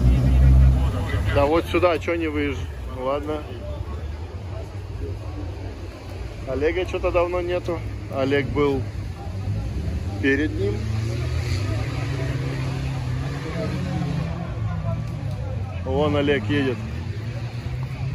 сюда, а что не выезж? Ну, ладно. Олега что-то давно нету. Олег был перед ним. Вон Олег едет.